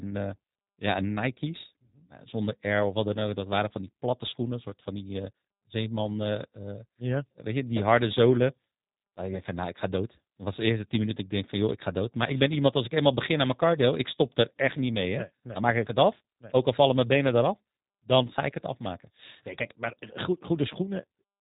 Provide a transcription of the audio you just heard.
een, ja, een Nike's. Mhm. Zonder Air of wat dan ook. Dat waren van die platte schoenen, soort van die zeeman. Ja. Weet je, die harde zolen. Dat ik van, nou, ik ga dood. Dat was de eerste tien minuten. Ik denk van, joh, ik ga dood. Maar ik ben iemand, als ik eenmaal begin aan mijn cardio, ik stop er echt niet mee. Hè? Dan maak ik het af. Ook al vallen mijn benen eraf dan ga ik het afmaken. Nee, kijk, maar goed, goede schoenen